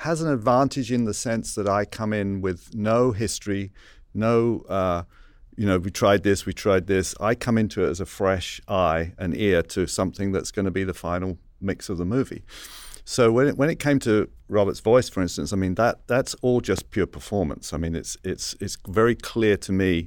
has an advantage in the sense that I come in with no history, no uh, you know, we tried this, we tried this. I come into it as a fresh eye and ear to something that's going to be the final mix of the movie. So when it, when it came to Robert's voice, for instance, I mean that that's all just pure performance. I mean it's it's it's very clear to me